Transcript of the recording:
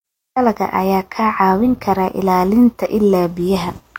dalagga ayaa kaa caawin kara ilaalinta ilaha biyaha.